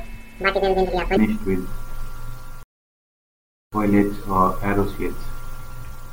Bartizans generally are furnished with oillets or arrow slits.